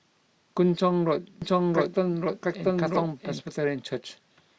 Kung Chong Road Clacton Road and Katong Presbyterian Church